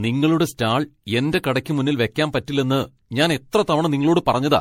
നിങ്ങളുടെ സ്റ്റാൾ എന്റെ കടയ്ക്ക് മുന്നിൽ വെക്കാൻ പറ്റില്ലെന്ന് ഞാൻ എത്ര തവണ നിങ്ങളോട് പറഞ്ഞതാ?